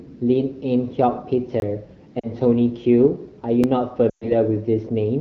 Lim Eng Hock Peter and Tony Khoo are you not familiar with these names